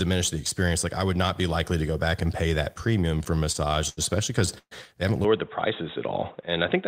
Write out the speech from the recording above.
diminish the experience. Like I would not be likely to go back and pay that premium for massage, especially because they haven't lowered the prices at all. And I think that's kind of an interesting